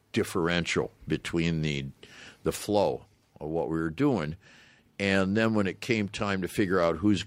differential between the the flow of what we were doing. And then when it came time to figure out who's